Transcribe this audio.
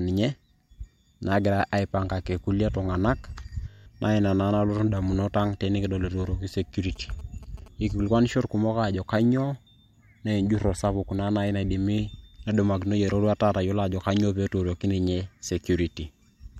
ninye, naagirai aipangaki kulie tung'anak naa ina naa nalotu ndamunot ang' tenikidol etooruoki sekiriti. Eikilikuanisho ilkumok aajo kainyoo? naa enjurro sapuk naa naaji naidimi nedumakinoi eroruata atayiolo ajo kainyoo petooruoki ninye sekiriti.